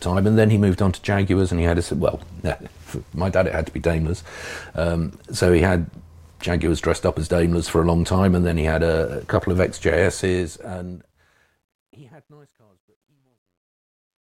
time. And then he moved on to Jaguars and he had a, well, my dad, it had to be Daimlers. Um, so he had Jaguars dressed up as Daimlers for a long time. And then he had a, a couple of XJSs and he had nice cars, but he wasn't massively